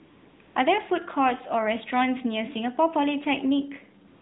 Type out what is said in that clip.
are there food courts or restaurants near Singapore Polytechnic